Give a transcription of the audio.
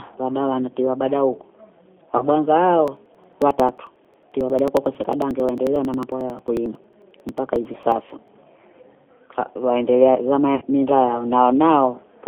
badala wanitie wabada huku wabwanga hao watatu, tiwa dada wahuko keseka dange waendelea na mambo yao kuyima mpaka hivi sasa ka- waendelea zama ndaa naonao